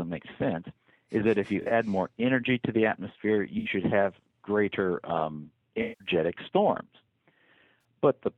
make sense. Is that if you add more energy to the atmosphere, you should have greater um, energetic storms. But the